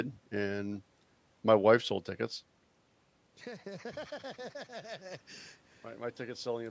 and my wife sold tickets. my, my ticket selling